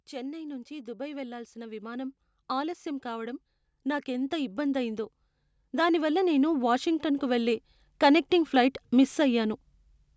చెన్నై నుంచి దుబాయ్ వెళ్లాల్సిన విమానం ఆలస్యం కావడం నాకెంత ఇబ్బంది అయ్యిందో, దానివల్ల నేను వాషింగ్టన్కు వెళ్ళే కనెక్టింగ్ ఫ్లైట్ మిస్ అయ్యాను.